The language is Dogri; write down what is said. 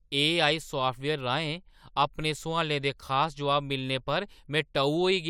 एआई साफ्टवेयर राहें अपने सोआलें दे खास जवाब मिलने पर में टऊ होई